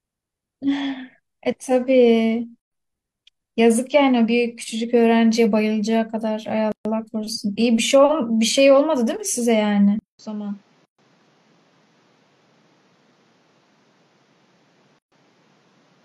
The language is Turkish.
E tabii. Yazık yani bir küçücük öğrenciye bayılacağı kadar ay Allah korusun. İyi bir şey ol bir şey olmadı değil mi size yani o zaman?